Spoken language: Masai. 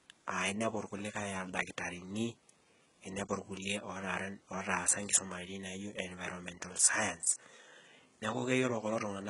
aainiapu irkulikae aa ildakitarini, iniapu irkule otaasa enkisuma eji naijo environmental science. Neaku keyiolo kulo tunganak